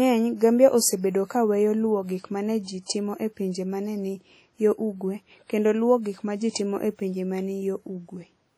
mang'eny, Gambia osebedo ka weyo luwo gik ma ne ji timo e pinje ma ne ni yo ugwe, kendo luwo gik ma ji timo e pinje ma ne ni yo ugwe.